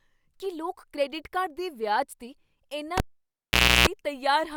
ਕੀ ਲੋਕ credit card ਦੇ ਵਿਆਜ 'ਤੇ ਇੰਨਾ ਲਈ ਤਿਆਰ